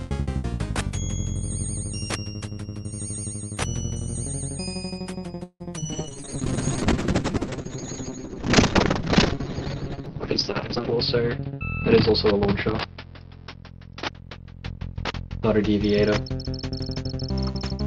Is that also... That is also a launcher. Not a deviator.